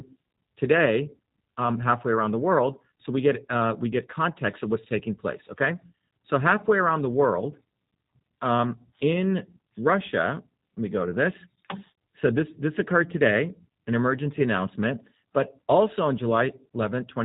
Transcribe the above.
today um, halfway around the world. So we get uh, we get context of what's taking place. Okay, so halfway around the world, um, in Russia, let me go to this. So this this occurred today, an emergency announcement, but also on July 11,